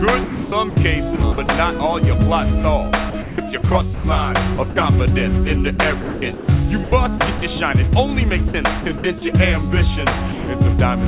good in some cases, but uh. not all your plot stalls if you cross the line of confidence into arrogance. You must get your shine. It only makes sense. Condense your ambition into diamonds